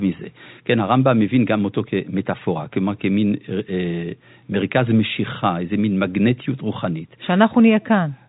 מזה. כן, הרמב"ם מבין גם אותו כמטאפורה, כלומר כמין אה, אה, מרכז משיכה, איזה מין מגנטיות רוחנית. שאנחנו נהיה כאן,